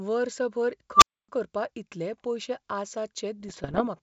वर्सभर करपाइतलेय पयशे आसातशे दिसना म्हाका.